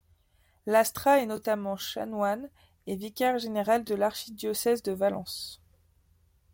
Lastra est notamment chanoine et vicaire général de l'archidiocèse de Valence.